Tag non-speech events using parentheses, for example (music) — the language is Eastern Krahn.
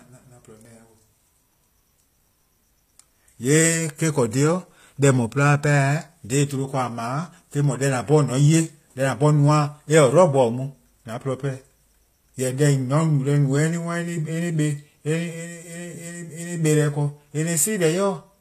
'i. (hesitation) 'an :porluh-a 'neneh 'de dih. :yee' eh-: :korn dhih-' deh :eh 'dhu-a :porluh-a dih 'pehn-a' dha 'bluhb a ken :a 'ble-a' eh 'dhu, deh :an 'bhorn-a "mor :on 'ye-eh, deh :an 'bhorn :on 'ye-a no :mor eh :taa 'dlu bo mu, :yee 'an :;porluh 'pehn-dih. Jorwor: :mor :on no deh :nooo: eh-a 'worn (hesitation) eh 'kpa deh ken, eh-a 'si deh 'i, eh